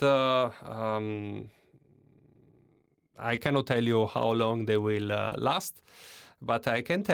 uh, um, I cannot tell you how long they will last. But I can